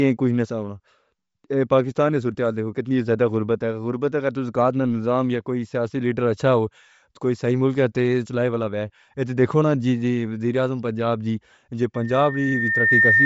یہ کچھ نہ سنا اے پاکستانی ستیا دیکھو کتنی زیادہ غربت ہے غربت ہے تو زکوٰۃ کا نظام یا کوئی سیاسی لیڈر اچھا ہو کوئی صحیح ملک تے چلائی والا ہے عتیہ دیکھو نا ج-جی وزیراعظم پنجاب جی پنجاب دی ترقی کسی